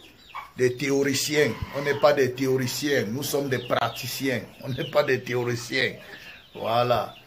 des théoriciens. On n'est pas des théoriciens. Nous sommes des praticiens. On n'est pas des théoriciens. Voilà.